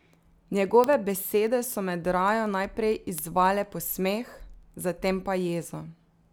Njegove besede so med rajo najprej izzvale posmeh, zatem pa jezo.